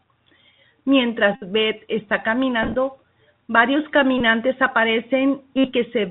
Mientras Beth está caminando, varios caminantes aparecen que se